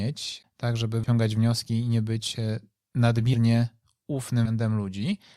tak żeby wyciągać wnioski i nie być e, nadmiernie ufnym względem ludzi.